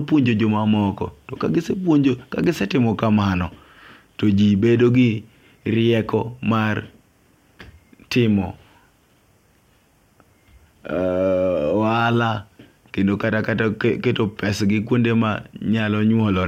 puonjo jomamoko to ka gisepuonjo jo ka gisetimo kamano to jii bedo gi rieko mar timo ohala kendo kata kata keto pes gi kuonde manyalo nyuolore